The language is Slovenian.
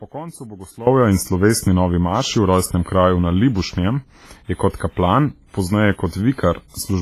Po koncu bogoslovja in slovesni novi maši v rojstnem kraju na Libušnjem je kot kaplan, pozneje kot vikar,